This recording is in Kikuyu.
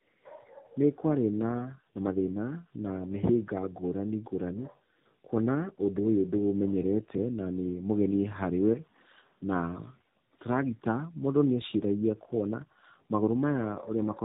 nĩ kwarĩ na mathĩna na mĩhĩnga ngũrani ngũrani, kuona ũndũ ũyũ ndũũmenyereta na nĩ mũgeni harĩ we. Na tũragita, mũndu nĩ eciragia, kũona magũrũ maya ũrĩa makoragwo